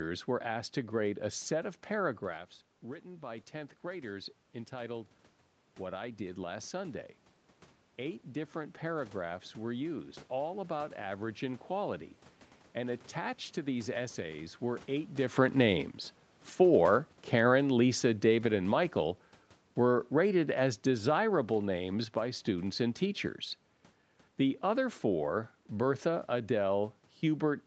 were asked to grade a set of paragraphs written by 10th graders entitled, What I Did Last Sunday. Eight different paragraphs were used, all about average and quality. And attached to these essays were eight different names. Four, Karen, Lisa, David, and Michael, were rated as desirable names by students and teachers. The other four, Bertha, Adele, Hubert,